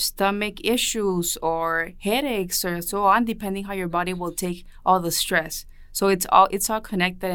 stomach issues or headaches or so on, depending how your body will take all the stress. So it's all it's all connected,